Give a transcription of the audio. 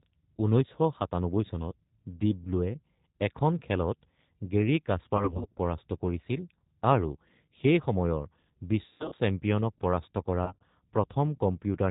১৯৯৭ চনত ডিপ ব্লুৱে এখন খেলত গেৰী কাস্পাৰভক পৰাস্ত কৰিছিল আৰু সেই সময়ৰ বিশ্ব চেম্পিয়নক পৰাস্ত কৰা প্ৰথম কম্পিউটাৰ